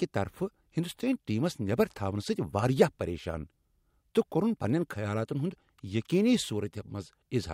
کہِ طرفہٕ ہندوستٲنۍ ٹیمس نٮ۪بر تھاونہٕ سٕتۍ واریاہ پریشان تہٕ کوٚرُن پنین خیالاتن ہٗند یقینی صورتہِ منز اظہار